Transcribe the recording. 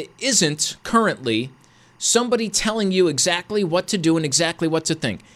it isn't currently somebody telling you exactly what to do and exactly what to think.